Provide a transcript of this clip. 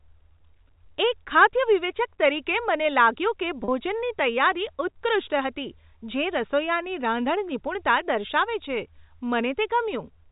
એક ખાદ્ય વિવેચક તરીકે, મને લાગ્યું કે ભોજનની તૈયારી ઉત્કૃષ્ટ હતી, જે રસોઇયાની રાંધણ નિપુણતા દર્શાવે છે. મને તે ગમ્યું.